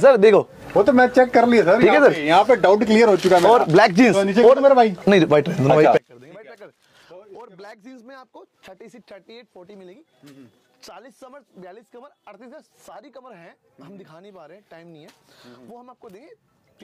sir देखो वो तो मैं चेक कर लिया सर ठीक है सर यहाँ पे डाउट क्लियर हो चुका है और ब्लैक जींस और मेरा भाई नहीं व्हाइट दोनों वाइट पैक कर देंगे व्हाइट पैक कर तो और ब्लैक जींस में आपको thirty six thirty eight forty मिलेगी चालीस कमर बयालीस कमर अड़तीस सारी कमर है हम दिखा नहीं पा रहे हैं टाइम नहीं है वो हम आपको देंगे